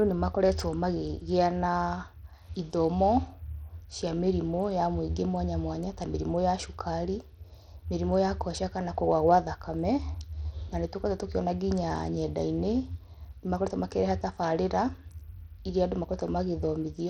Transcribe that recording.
nĩ makoretwo magĩgĩa na ithomo cia mĩrimũ ya mũingĩ mwanya mwanya ta mĩrimũ ya cukari, mĩrimũ ya kũhaica kana kũgũa gwa thakame, na nĩ tũkoretwo tũkĩona nginya nyenda-inĩ makoretwo makĩreha tabarĩra irĩa andũ makoretwo magĩthomithio.